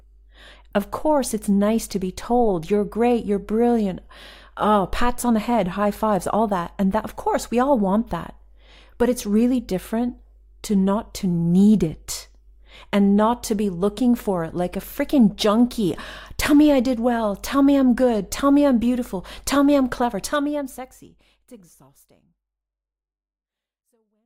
Of course, it's nice to be told, you're great, you're brilliant. Oh, pats on the head, high fives, all that. And that, of course, we all want that. But it's really different to not to need it and not to be looking for it like a freaking junkie. Tell me I did well. Tell me I'm good. Tell me I'm beautiful. Tell me I'm clever. Tell me I'm sexy. It's exhausting. So, when